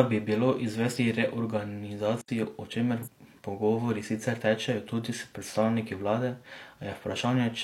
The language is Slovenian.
bi bilo izvesti reorganizacijo, o čemer pogovori sicer tečejo, tudi s predstavniki vlade, a je vprašanje,